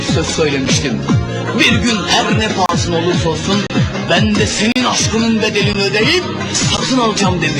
söz söylemiştim. Bir gün her ne pahasın olursa olsun ben de senin aşkının bedelini ödeyip satın alacağım